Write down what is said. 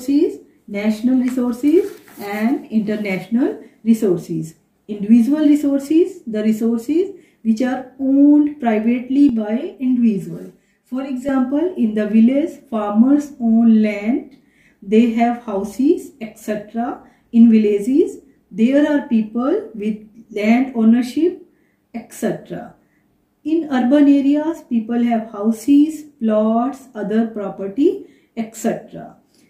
resources, national resources and international resources. Individual resources, the resources which are owned privately by individual. For example, in the village, farmers own land, they have houses, etc. In villages, there are people with land ownership, etc. In urban areas, people have houses, plots, other property, etc.